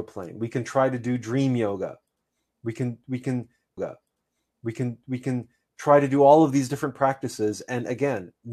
plane. We can try to do dream yoga. We can, we can try to do all of these different practices and again,